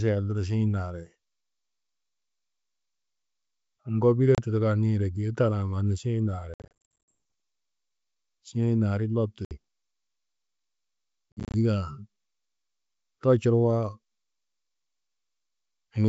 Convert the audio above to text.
šeelduru šiĩ naari. Ŋgo bîde tuduganĩ rêdie tarã mannu šiĩ naari. Šiĩ naarî loptiyi, mîzig-ã, to čuruwo